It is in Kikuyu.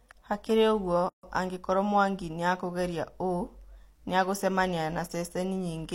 Hakĩrĩ ũgũo, angĩkorwo Mwangi nĩakugeria ũ, nĩagũcemania na ceceni nyingĩ